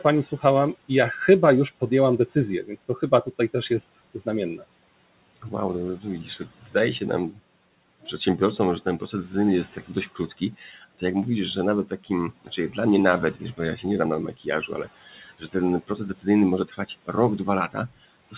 pani słuchałam i ja chyba już podjęłam decyzję, więc to chyba tutaj też jest znamienne. Wow, no, no widzisz, wydaje się nam przedsiębiorcą, że ten proces decyzyjny jest tak dość krótki, to jak mówisz, że nawet takim, znaczy dla mnie nawet, wiesz, bo ja się nie znam na makijażu, ale że ten proces decyzyjny może trwać rok, dwa lata, to